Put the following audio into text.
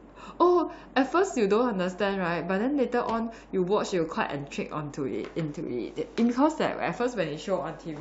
oh at first you don't understand right but then later on you watch you quite intrigued onto it into it because at first when it's shown at T_V